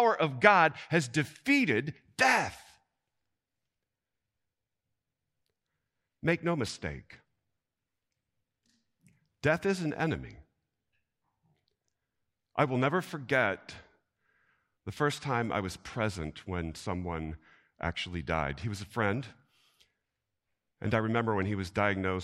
of God has defeated death. Make no mistake, death is an enemy. I will never forget the first time I was present when someone actually died. He was a friend. And I remember when he was diagnosed